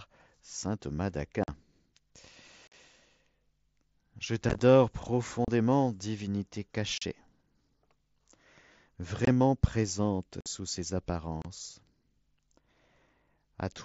Saint Thomas d'Aquin. Je t'adore profondément, divinité cachée vraiment présente sous ses apparences. À